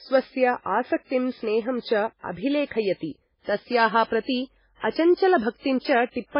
स्वस्य आसक्तिं स्नेहं च अभिलेखयति, तस्याः प्रति अचञ्चलभक्तिं च टिप्पणीं